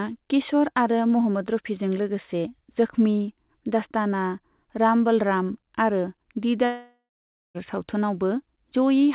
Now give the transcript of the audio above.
किश'र आरो महम्मद रफिजों लोगोसे 'जखमि', 'दस्ताना', 'राम बलराम' आरो 'दीदार सावथुनावबो जयै